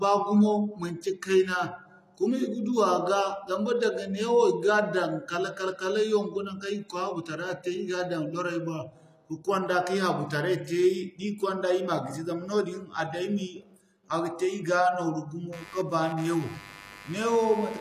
baa gumo manci kayna kuma i ga du a ga zama daga neewo i ga daŋ kala-kala kala yongo naŋkaŋ ir ga koy habu tara tey ir ga daŋ loray boŋ ka konda ka ir habu taray tey i konda ir ma gisi. Zama noodin a daymi a ga tey ir ga nooru gumo ka ba neewo. Neewo wo matekaŋ